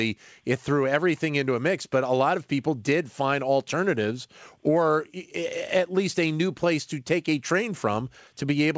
it threw everything into a mix. But a lot of people did find alternatives, or at least a new place to take a train from to be able